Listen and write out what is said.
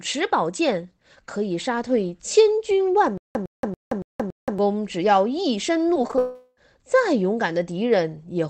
持宝剑，可以杀退千军万马；恭只要一声怒喝，再勇敢的敌人也